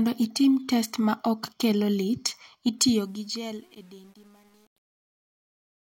itim test ma ok kelo lit, itiyo gi gel e dendi ma ni e kor.